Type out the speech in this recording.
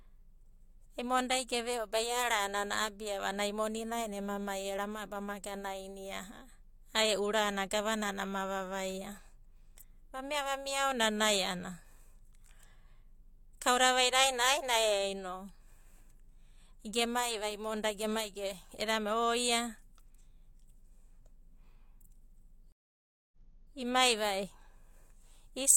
ai monda geve'o be ai a'a rana a'abiava a'ana ai monina aenai ema mai ero ama abia ama gananainia a'a e'u rana gavanana ama vavaia. Vamia vamia aonanai a'ana kauda vaida aenai ai no gemaiva ai monda gemai va ai monda ge, edamai o ia imaiva